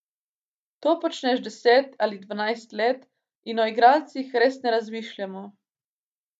To počneš deset ali dvanajst let in o igralcih res ne razmišljamo.